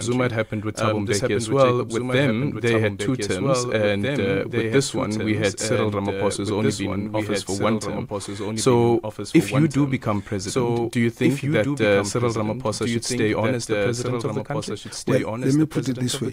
country. Um, this happened with Jacob Zuma. It happened with Thabo Mbeki as well. With them, they had two terms, and uh, with this one, we had Cyril Ramaphosa who's only been in office for one term. So if you do become president, do you think that uh, Cyril Ramaphosa should stay on as the president of the